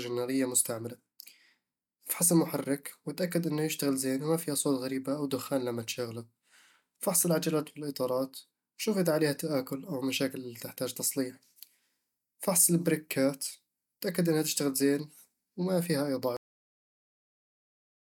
نارية مستعملة فحص المحرك وتأكد إنه يشتغل زين وما فيه أصوات غريبة أو دخان لما تشغّله فحص العجلات والإطارات وشوف إذا عليها تآكل أو مشاكل تحتاج تصليح فحص البريكات وتأكد إنها تشتغل زين وما فيها أي ضعف